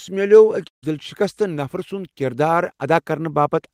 مِلٮ۪وٚو أکِس دل شکستہٕ نفرُن کِردار ادا کرنہٕ باپتھ